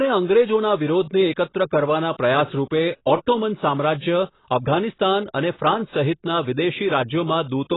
અંગ્રેજોના વિરોધને એકત્ર કરવાના પ્રયાસરૂપે ઓટ્ટોમન સામ્રાજ્ય, અફઘાનિસ્તાન અને ફ્રાન્સ સહિતના વિદેશી રાજ્યોમાં દૂતો